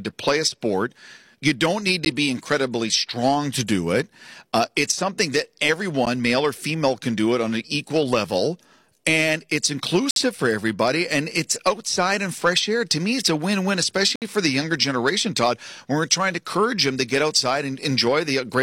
to play a sport. You don't need to be incredibly strong to do it. Uh, it's something that everyone, male or female, can do it on an equal level. And it's inclusive for everybody and it's outside and fresh air. To me, it's a win win, especially for the younger generation, Todd, when we're trying to encourage them to get outside and enjoy the great